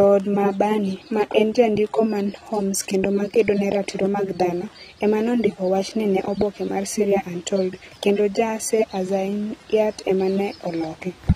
Jood Mahbani, ma en jandiko man Homs kendo ma kedo ne ratiro mag dhano, ema nondiko wachni ne oboke mar Syria Untold, kendo Jaaser Azzayyaat ema ne oloke.